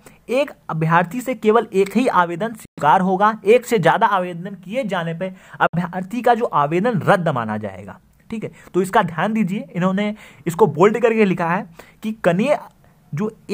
एक अभ्यर्थी से केवल एक ही आवेदन स्वीकार होगा एक से ज़्यादा आवेदन किए जाने पर अभ्यर्थी का जो आवेदन रद्द माना जाएगा ठीक है तो इसका ध्यान दीजिए इन्होंने इसको बोल्ड करके लिखा है कि कनीय जो